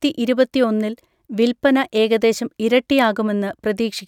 രണ്ടായിരത്തിഇരുപത്തിഒന്നിൽ വിൽപ്പന ഏകദേശം ഇരട്ടിയാകുമെന്ന് പ്രതീക്ഷിക്കുന്നു.